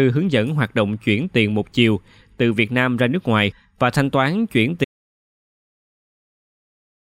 tư hướng dẫn hoạt động chuyển tiền một chiều từ Việt Nam ra nước ngoài và thanh toán chuyển tiền